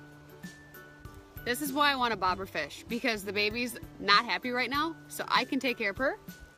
This is why I want a bobber fish because the baby's not happy right now, so I can take care of her